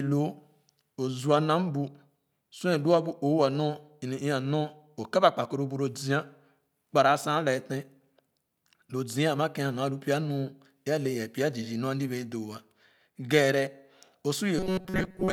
loo o zwa ma bu sor e lua bu o'o a nor ono-ii anor o kep akpakum bu loo zia o para a san lɛɛ tei loo zoa a ma ke'n nor a lu pya nu e'ale yee pya zii zii nu ali bee doouah keere o su ye nwe tere kuɛ